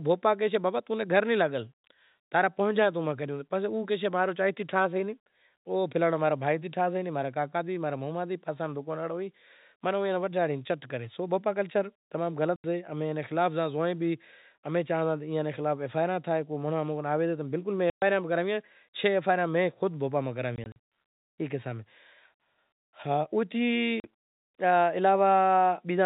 پت جائے، ست کی باندھل ماتا لچھمی پھر